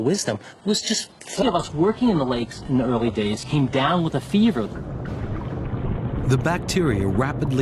wisdom was just... Many of us working in the lakes in the early days came down with a fever. The bacteria rapidly